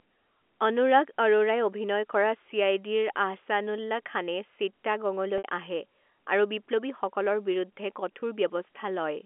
অনুৰাগ অৰোৰাই অভিনয় কৰা চি আই ডিৰ আহছানুল্লা খানে চিত্তাগঙলৈ আহে আৰু বিপ্লৱীসকলৰ বিৰুদ্ধে কঠোৰ ব্যৱস্থা লয়।